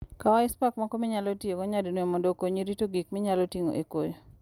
Kaw ice pack moko minyalo tiyogo nyadinwoya mondo okonyi rito gik minyalo tigo e koyo.